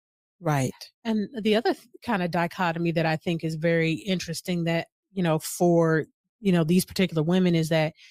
Right. And the other kind of dichotomy that I think is very interesting that, you know, for, you know, these particular women is that